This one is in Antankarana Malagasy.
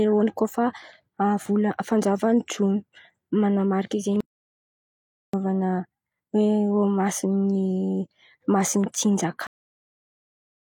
eo kôa efa avolà fanjavan'ny jona man̈amariky zen̈y fan̈aovan̈a masin̈y tsinjaka